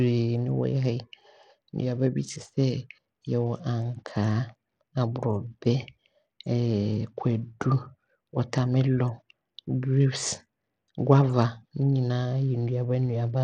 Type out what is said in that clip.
beberee na ɛwɔ yɛn ha yi, nnuaba bi tesɛ yɛwɔ ankaa, abrɔbɛ, kwadu, watermelon, grapes, guava ne nyinaa yɛ nnuaba nuaba